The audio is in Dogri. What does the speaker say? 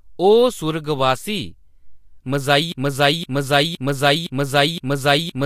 ओह्‌‌ सुरगबासी मज़ाहिया